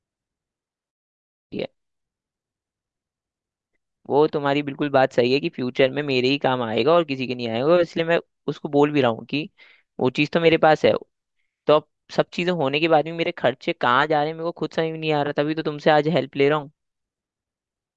वो तुम्हारी बिल्कुल बात सही है कि फ्यूचर में मेरे ही काम आएगा और किसी के नहीं आएगा और इसलिए मैं उसको बोल भी रहा हूँ कि वो चीज़ तो मेरे पास है तो अब सब चीज़ें होने के बाद भी मेरे खर्चे कहाँ जा रहे हैं मेरे को खुद समझ में नहीं आ रहा तभी तो तुमसे आज हेल्प ले रहा हूँ